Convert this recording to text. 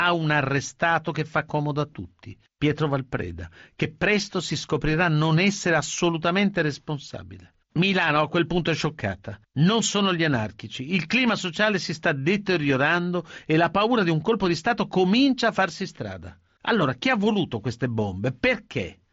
ha un arrestato che fa comodo a tutti, Pietro Valpreda, che presto si scoprirà non essere assolutamente responsabile. Milano a quel punto è scioccata. Non sono gli anarchici, il clima sociale si sta deteriorando e la paura di un colpo di Stato comincia a farsi strada. Allora, chi ha voluto queste bombe? Perché?